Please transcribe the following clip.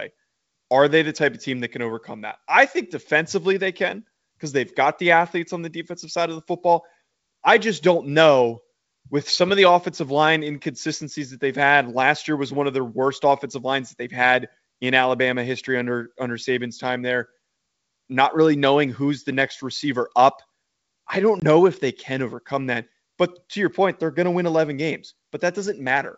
Are they the type of team that can overcome that? I think defensively they can because they've got the athletes on the defensive side of the football. I just don't know with some of the offensive line inconsistencies that they've had. Last year was one of their worst offensive lines that they've had in Alabama history under under Saban's time there. Not really knowing who's the next receiver up. I don't know if they can overcome that. But to your point, they're going to win 11 games, but that doesn't matter